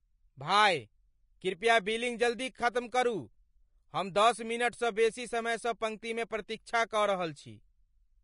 भाय, कृपया बिलिंग जल्दी खत्म करू! हम दश मिनटसँ बेसी समयसँ पङ्क्तिमे प्रतीक्षा कऽ रहल छी।